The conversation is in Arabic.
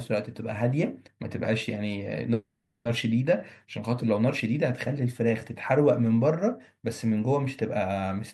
نفس الوقت تبقى هادية ما تبقاش يعني نار شديدة عشان خاطر لو نار شديدة هتخلي الفراخ تتحروق من بره بس من جوه مش تبقى